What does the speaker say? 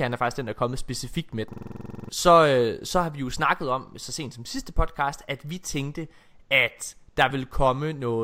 han er faktisk den, der er kommet specifikt med den. Så, øh, så har vi jo snakket om, så sent som sidste podcast, at vi tænkte, at der vil komme noget